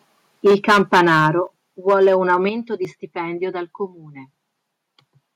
Il campanaro vuole un aumento di stipendio dal comune.